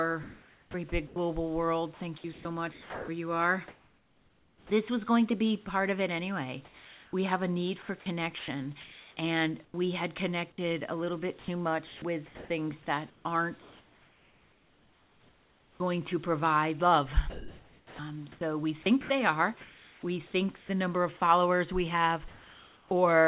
our great big global world. Thank you so much, wherever you are. This was going to be part of it anyway. We have a need for connection, and we had connected a little bit too much with the things that aren't going to provide love. Um, so we think they are. We think the number of followers we have or